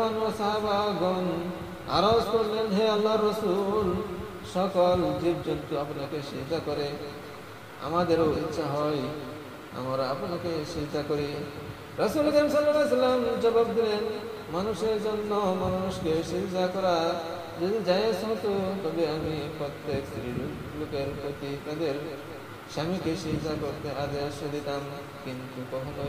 ও সাহাবাগণ আরজ করলেন হে আল্লাহ রসুল সকল জীবজন্তু আপনাকে সেজা করে আমাদেরও ইচ্ছা হয় আমরা আপনাকে সেজা করি রসুল সাল্লাম জবাব দিলেন মানুষের জন্য মানুষকে সিজা করা যদি যায় হতো তবে আমি প্রত্যেক স্ত্রী লোকের প্রতি তাদের স্বামীকে সিজা করতে আদেশ দিতাম কিন্তু কখনোই